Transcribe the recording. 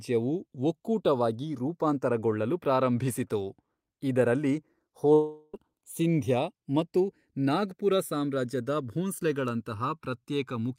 ಒಕ್ಕೂಟವಾಗಿ ರೂಪಾಂತರಗೊಳ್ಳಲು ಪ್ರಾರಂಭಿಸಿತು, ಇದರಲ್ಲಿ ಸಿಂಧ್ಯಾ ಮತ್ತು ನಾಗ್ಪುರ ಸಾಮ್ರಾಜ್ಯದ ಭೋಂಸ್ಲೆಗಳಂತಹ ಪ್ರತ್ಯೇಕ